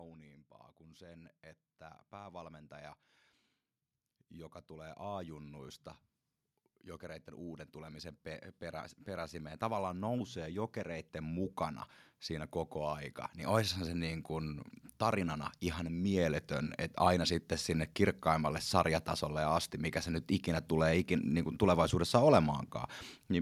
kauniimpaa kuin sen, että päävalmentaja, joka tulee A-junnuista, jokereiden uuden tulemisen perä, peräsimeen, tavallaan nousee jokereiden mukana siinä koko aika, niin oishan se niin kuin tarinana ihan mieletön, että aina sitten sinne kirkkaimmalle sarjatasolle asti, mikä se nyt ikinä tulee ikin, niin kuin tulevaisuudessa olemaankaan, niin